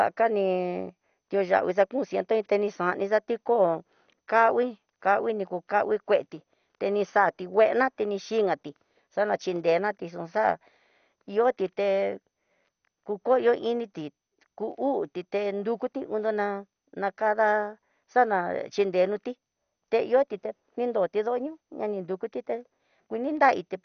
tehuacan ni tioyanguii dakun ciento ta inxani nixa tikó kangui kanguii ko kangui kué tenixati nguena tenixhikati xachinrenanti xoxá ihó tité kukoyo inité ku uu ku nrukuti una ná nakada xa'a xhinrenuti te ihó tite nindoti ndoño ña nin dukutité kuinindaye